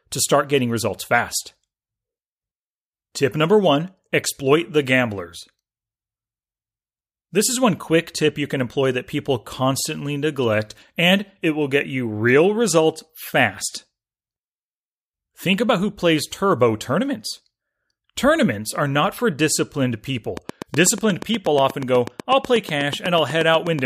to start getting results fast. Tip number one exploit the gamblers. This is one quick tip you can employ that people constantly neglect, and it will get you real results fast. Think about who plays turbo tournaments. Tournaments are not for disciplined people. Disciplined people often go, I'll play cash and I'll head out when